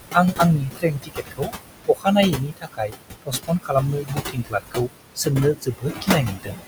आं आंनि ट्रेन टिकेटखौ अखानायैनि थाखाय पस्टप'न खालामनो बुकिं क्लार्कखौ सोंनो जोबोद गिनाय मोन्दों।